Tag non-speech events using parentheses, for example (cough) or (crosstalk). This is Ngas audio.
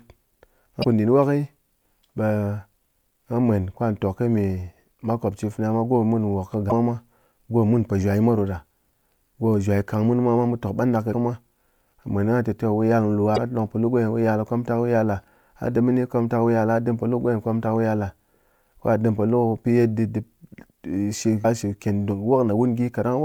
mu put ndɨn wokɨ ɓe gha mwen ko a tók me makwapci fana mwa go mun wok ka mwa mwá go mun po zwai mwa ɗóda go zwai kang mun mwa mu tok ɓang ɗak kɨ mwa, mwen ghan té toh wu yal lugha wuyala, wuyala komtak wuyala, a dɨm mɨnyi komtak wuyala a dɨm polu gonyi komtak wuyala, ko gha dɨm polu piye (unintelligible) bar shi kén wok wun gyi kaɗang